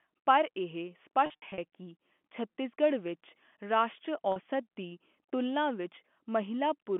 ਪਰ ਇਹ ਸਪੱਸ਼ਟ ਹੈ ਕਿ ਛੱਤੀਸਗੜ੍ਹ ਵਿੱਚ ਰਾਸ਼ਟਰੀ ਔਸਤ ਦੀ ਤੁਲਨਾ ਵਿੱਚ ਮਹਿਲਾ